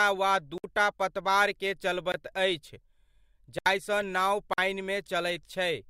वा दूटा पतबारकेँ चलबैत अछि जाहिसँ नाओ पानिमे चलैत छै।